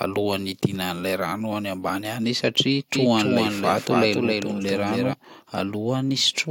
alohan'ny idinan'ilay rano any ambany any izy satria trohan'ilay vato lay loton'ilay rano alohan'ny hisotroana